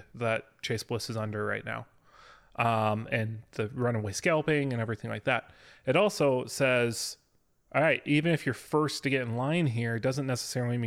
that Chase Bliss is under right now um, and the runaway scalping and everything like that. It also says, all right, even if you're first to get in line here, it doesn't necessarily mean